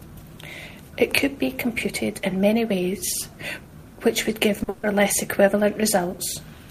It could be computed in many ways which would give more or less equivalent results.